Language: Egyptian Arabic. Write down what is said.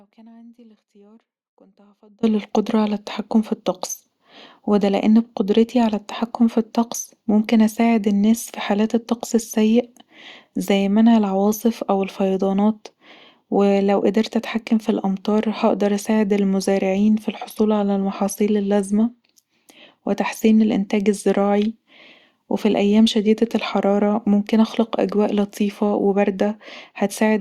القدره علي التحكم في الطقس ودا لأن بقدرتي علي التحكم في الطقس ممكن اساعد الناس في حالات الطقس السئ زي منع العواصف والفياضانات ولو قدرت اتحكم في الأمطار هقدر اساعد المزارعين في الخصول علي المحاصيل اللازمه وتحسين الانتاج الزراعي وفي الايام شيديدة الحراره ممكن اخلق اجواء لطيفه وبارده هتساعد